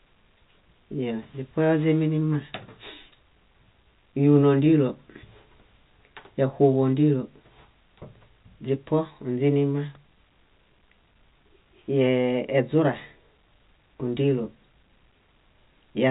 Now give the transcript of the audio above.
. Źipuoyoźiminima, yuuno óndilo, yáxuḃoondilo, źipuoonźinima, yee- eźura óndilo,